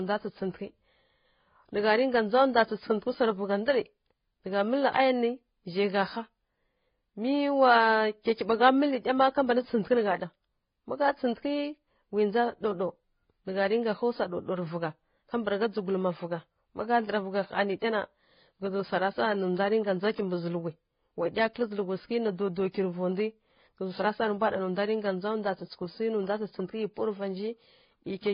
ndwa rǝnka tsǝtsǝghtǝghǝ, nǝ gha ringa ndza ndwa tsǝtsǝghtǝghǝ swarǝ vǝ gha ndǝrǝ. Nǝ gha mǝlǝ ayon rǝ zhai gha há, mi wa kyikyiɓa gha mǝlǝ ɗya ma ka mban tsǝghtǝghǝ nǝ gha ɗa ma gha tsǝghtǝghǝ. Wu ndza daw-daw nǝ gha ringa há swa daw-daw rǝ vǝ gha. Kambǝragha dzǝghuma vǝ gha ma ghá dlǝra vǝ gha nǝ ɗya na ghǝzǝ swara sa nǝ ndwa ringa ndza kimbǝ zǝlǝghwi wa ɗya kǝlǝ zǝlǝghwi sǝghǝ na kirǝ vondwi ghǝzǝ swara sa rǝ mbwa ɗana nǝ ndwa ringa ndza ndwa tsǝtsǝghǝ swi nǝ ndwa tsǝtsǝghǝ ˈyi pawa rǝ vanji ˈyi